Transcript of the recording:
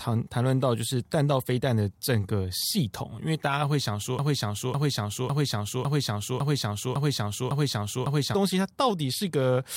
谈谈论到，就是弹道飞弹的整个系统，因为大家会想说，东西它到底是个？